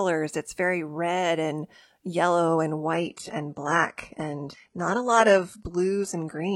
colors. It's very red and yellow and white and black and not a lot of blues and